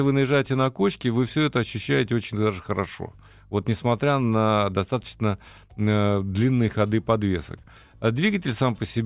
вы наезжаете на кочки, вы все это ощущаете очень даже хорошо. Вот несмотря на достаточно э, длинные ходы подвесок. А двигатель сам по